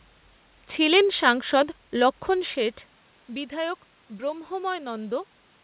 ছিলেন সাংসদ, লক্ষণ শেঠ, বিধায়ক, ব্রহ্মময়, নন্দ,